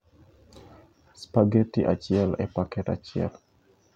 spaghetti achiel e paket achiel